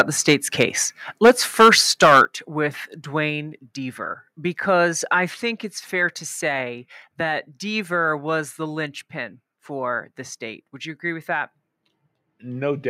the state's case. Let's first start with Duane Deaver, because I think it's fair to say that Deaver was the linchpin for the state. Would you agree with that? No